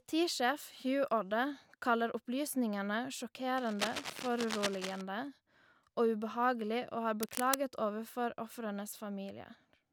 Politisjef Hugh Orde kaller opplysningene «sjokkerende, foruroligende og ubehagelig», og har beklaget overfor ofrenes familier.